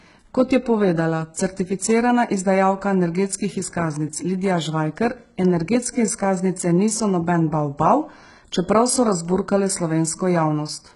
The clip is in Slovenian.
Kot je povedala certificirana izdajalka energetskih izkaznic Lidija Žvajker, energetske izkaznice niso noben bav bav, čeprav so razburkale slovensko javnost.